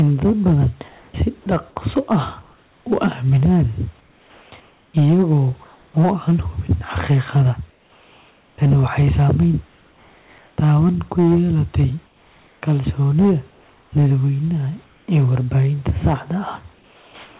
in dad badan si dhakhso ah u aaminaan, iyaga oo aan hubin xaqiiqada jirta. Tani waxay saameyn taban ku yeelataa kalsoonida dadweynaha ee warbaahinta saxda ah,